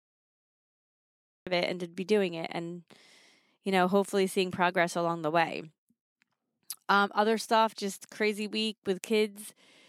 of it and to be doing it. And, you know, hopefully seeing progress along the way. Um, other stuff, just crazy week with kids,